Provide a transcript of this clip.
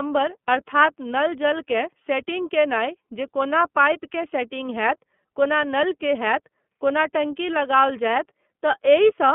plumber अर्थात नल जलकेँ सेटिंग कयनाय जे कोना पाइपकेँ सेटिन्ग होयत, कोना नलकेँ होयत, कोना टंकी लगाओल जायत तँ एहिसँ